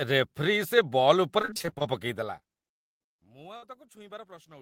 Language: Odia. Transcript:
ରେଫରୀ, ସେ ବଲ୍ ଉପରେ ଛେପ ପକେଇଦେଲା । ମୁଁ ଆଉ ତା'କୁ ଛୁଇଁବାର ପ୍ରଶ୍ନ